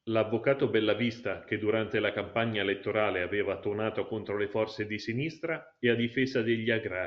L'avvocato Bellavista che durante la campagna elettorale aveva tuonato contro le forze di sinistra e a difesa degli agrari.